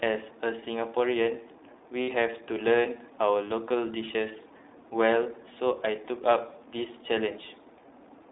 as a Singaporean we have to learn our local dishes well so I took up this challenge